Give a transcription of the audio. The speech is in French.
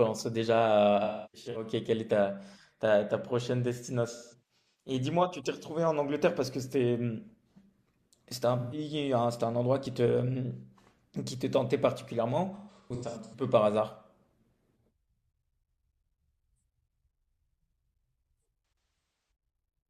penses déjà à, à réfléchir, ok, quelle est ta, ta, ta prochaine destination? Et dis-moi, tu t'es retrouvé en Angleterre parce que c'était hum, c'était un pays, hein, c'était un endroit qui te, hum, qui te tentait particulièrement ou c'est un petit peu par hasard?